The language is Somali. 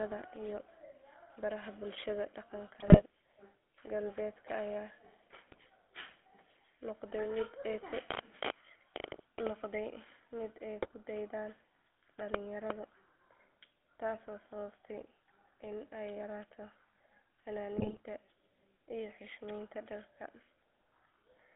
iyo baraha bulshada dhaqanka reer galbeedka ayaa noqday mid ay ku daydaan dhalinyaradu taasoo sababtay in ay yaraato faaninta iyo xushmeynta dharka